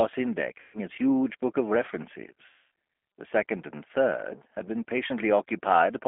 indexing his huge book of references. The second and third had been patiently occupied upon